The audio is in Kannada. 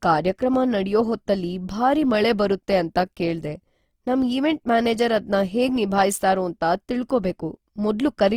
ಕಾರ್ಯಕ್ರಮ ನಡ್ಯೋ ಹೊತ್ತಲ್ಲಿ ಭಾರಿ ಮಳೆ ಬರುತ್ತೆ ಅಂತ ಕೇಳ್ದೆ,‌ ನಮ್ ಈವೆಂಟ್ ಮ್ಯಾನೇಜರ್ ಅದ್ನ ಹೇಗ್ ನಿಭಾಯಿಸ್ತಾರೋಂತ ತಿಳ್ಕೊಬೇಕು, ಮೊದ್ಲು